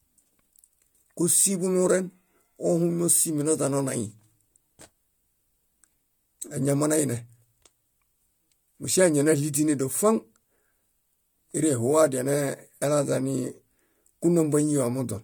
Kósibunuren ohumi ósimi noźanonai. Añamonaine. Músieañanaɭiźinedofaŋ. érehowa wadianeelaźii kunõbañiwa moźon.